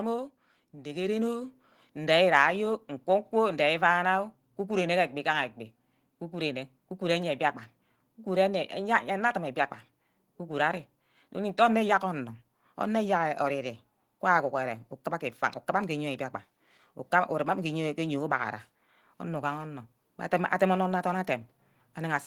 oh, ndige ren oh, nde-irai oh nku ku oh, nde ivaina oh kukuru ire-egbai ke egbi, kukunine ke eyoi mbiakpan, kukuru ene eya adim mbiakpan, kuku-arear yene nte onor mme eyerk onor, onor eya ori ri gwa guhua ore ukuba ke ibe iyoi mbiakpan urume amin ke nyoi ubaghara, onor ugaha onor adem onor-onor adem ane-ge-asabe